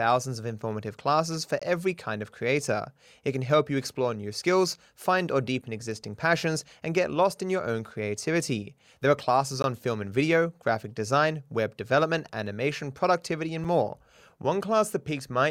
thousands of informative classes for every kind of creator. It can help you explore new skills, find or deepen existing passions, and get lost in your own creativity. There are classes on film and video, graphic design, web development, animation, productivity, and more. One class that piqued my